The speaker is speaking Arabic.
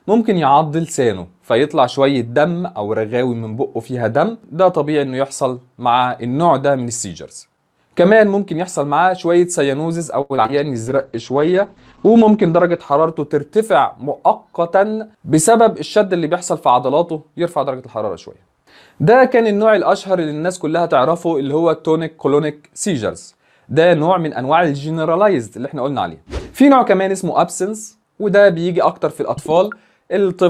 ممكن يعض لسانه فيطلع شوية دم أو رغاوي من بقه فيها دم ده طبيعي إنه يحصل مع النوع ده من السيجرز كمان ممكن يحصل معاه شوية سيانوزز أو العيان يزرق شوية وممكن درجة حرارته ترتفع مؤقتا بسبب الشد اللي بيحصل في عضلاته يرفع درجة الحرارة شوية ده كان النوع الأشهر اللي الناس كلها تعرفه اللي هو التونيك كولونيك سيجرز ده نوع من انواع الجنراليزد اللي احنا قلنا عليه في نوع كمان اسمه ابسنس وده بيجي اكتر في الاطفال الطفل